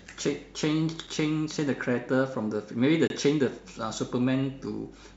ch~ change change change the character from the maybe the change the uh Superman to